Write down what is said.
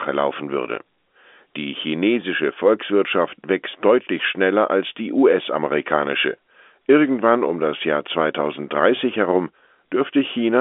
laufen würde. Die chinesische Volkswirtschaft wächst deutlich schneller als die US-amerikanische. Irgendwann um das Jahr 2030 herum dürfte China